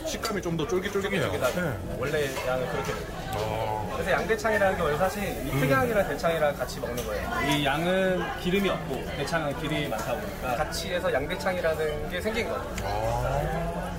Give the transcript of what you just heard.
식감이 좀 더 쫄깃쫄깃해요. 쫄깃쫄깃하죠. 네. 원래 양은 그렇게. 아. 그래서 양대창이라는 게 사실 이 음. 특양이랑 대창이랑 같이 먹는 거예요. 이 양은 기름이 없고 대창은 기름이 많다 보니까 같이 해서 양대창이라는 게 생긴 거예요. 아.